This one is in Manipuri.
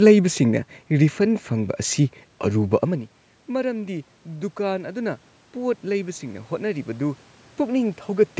ꯂꯩꯕꯁꯤꯡꯅ ꯔꯤꯐꯟ ꯐꯪꯕ ꯑꯁꯤ ꯑꯔꯨꯕ ꯑꯃꯅꯤ ꯃꯔꯝꯗꯤ ꯗꯨꯀꯥꯟ ꯑꯗꯨꯅ ꯄꯣꯠ ꯂꯩꯕꯁꯤꯡꯅ ꯍꯣꯠꯅꯔꯤꯕꯗꯨ ꯄꯨꯛꯅꯤꯡ ꯊꯧꯒꯠꯇꯦ